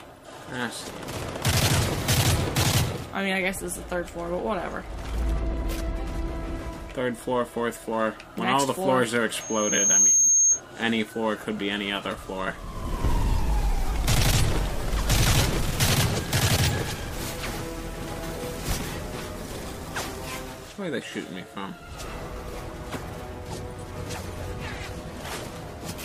Ah, see. I mean, I guess this is the third floor, but whatever. Third floor, fourth floor. When Next all the floor. floors are exploded, I mean, any floor could be any other floor. Where are they shooting me from?